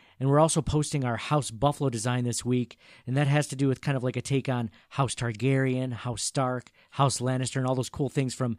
And we're also posting our House Buffalo design this week, and that has to do with kind of like a take on House Targaryen, House Stark, House Lannister, and all those cool things from